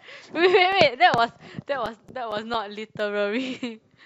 wait wait wait that was that was that was not literally